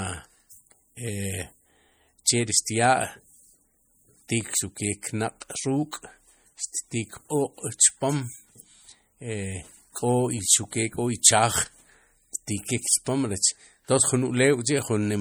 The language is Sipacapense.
e che ri xtyaa' ttik xukee knaq' ruuk'ixtik q'ooq'chpom e k'o y xuq ke k'o ichaaj ixtikik chpom, rech ntonces jun ulew k'chi'ju nima